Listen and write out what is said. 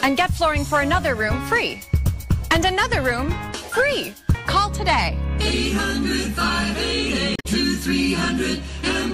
and get flooring for another room free. And another room free. Call today. 800 588 2300